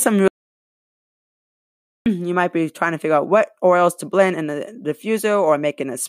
some really you might be trying to figure out what oils to blend in a diffuser or make in a